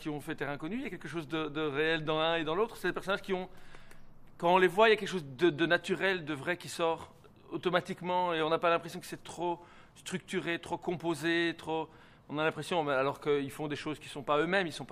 qui ont fait terrain connu. Il y a quelque chose de, réel dans l'un et dans l'autre. C'est des personnages qui ont. Quand on les voit, il y a quelque chose de, naturel, de vrai qui sort automatiquement et on n'a pas l'impression que c'est trop structuré, trop composé, trop. On a l'impression, alors qu'ils font des choses qui ne sont pas eux-mêmes, ils ne sont